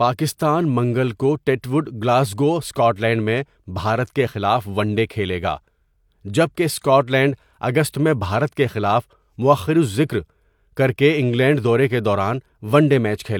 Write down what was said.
پاکستان منگل کو Titwood, Glasgow, Scotland میں بھارت کے خلاف ون ڈے کھیلے گا، جبکہ اسکاٹ لینڈ اگست میں بھارت کے خلاف موٴخر الذکر کر کے انگلینڈ دورے کے دوران ون ڈے میچ کھیلے